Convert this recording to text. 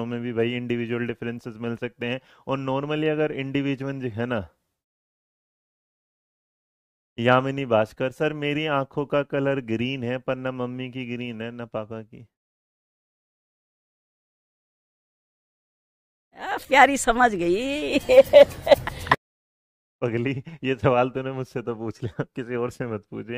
में भी भाई इंडिविजुअल डिफरेंसेस मिल सकते हैं और नॉर्मली अगर इंडिविजुअल है ना यामिनी भास्कर सर मेरी आंखों का कलर ग्रीन है पर ना मम्मी की ग्रीन है ना पापा की आ, प्यारी समझ गई अगली ये सवाल तूने मुझसे तो पूछ लिया किसी और से मत पूछे